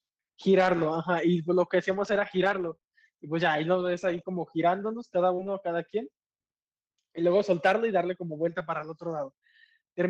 girarlo, ajá, y lo que hacíamos era girarlo, y pues ya, ahí lo ves ahí como girándonos cada uno, cada quien, y luego soltarlo y darle como vuelta para el otro lado.